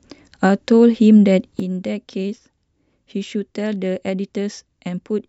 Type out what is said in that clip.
I told him that in that case he should tell the editors and put